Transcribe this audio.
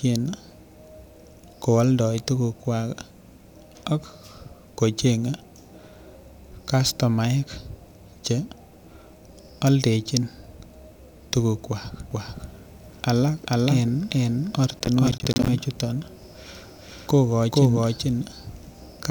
kooldoi tugukwak ak kochenge kastumaek che oldechin tugukwak alak en ortinwech chuton kokochin